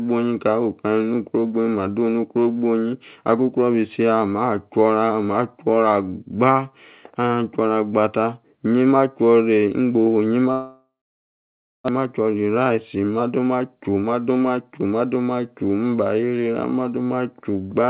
ogbon- onyii kah- wokpo ahin ogbonyi mah dosh nukror ogbonyi. aku- kruor bisi- yah, mah chwuorah mah- chwuorah- agbah ahia- chwuorah- agba- tah. inyi- mah chwuoreh ingbofu, nyi- mah mah-chwuora iriyisi. mah dom chwu- mah- doma chwu, mah- doma chwu- Imba yeirei- rah mah- doma chwu